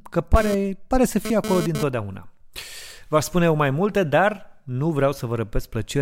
Că pare, pare să fie acolo dintotdeauna. Vă spune eu mai multe, dar nu vreau să vă răpesc